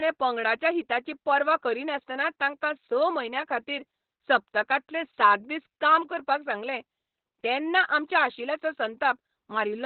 तिणें पंगडाच्या हिताची पर्वा करिनासतना तांकां स म्हयन्यांखातीर सप्तकांतले सात दिस काम करपाक सांगलें तेन्ना आमच्या अशिलाचो संताप मारिल्लो